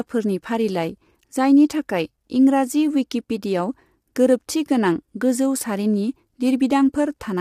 आयदाफोरनि फारिलाइ, जायनि थाखाय इंराजि विकिपीडियाव गोरोबथि गोनां गोजौ सारिनि लिरबिदांफोर